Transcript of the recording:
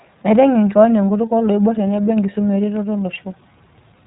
Natteng'en keon enkutuk ooloibor tenebo oenkisuma eretoto olosho